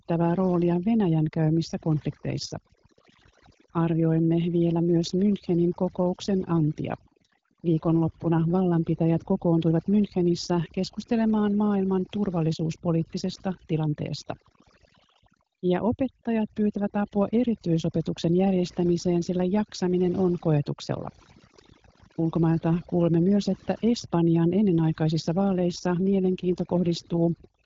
merkittävää roolia Venäjän käymissä konflikteissa. Arvioimme vielä myös Münchenin kokouksen antia. Viikonloppuna vallanpitäjät kokoontuivat Münchenissä keskustelemaan maailman turvallisuuspoliittisesta tilanteesta. Ja opettajat pyytävät apua erityisopetuksen järjestämiseen, sillä jaksaminen on koetuksella. Ulkomailta kuulemme myös, että Espanjan ennenaikaisissa vaaleissa mielenkiinto kohdistuu